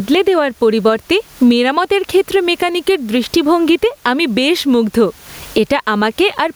বদলে দেওয়ার পরিবর্তে মেরামতের ক্ষেত্রে মেকানিকের দৃষ্টিভঙ্গিতে আমি বেশ মুগ্ধ। এটা আমাকে আর